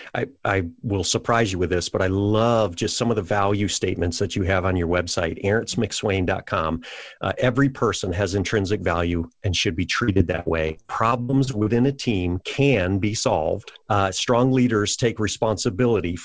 i i will surprise you with this but i love just some of the value statements that you have on your website aarontsmcswain.com uh, every person has intrinsic value and should be treated that way problems within a team can be solved uh, strong leaders take responsibility for